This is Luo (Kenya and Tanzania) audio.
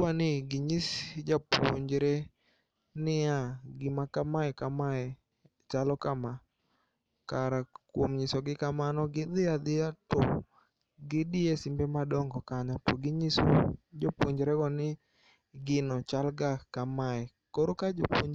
ni ginyis japuonjre niya gima kamae kamae chalo kama kare kuom nyisogi kamano gidhi adhiya to gidiye simbe madongo kanyo to ginyiso jopuonjre go ni gino chalga kamae. Koro ka jopuonjre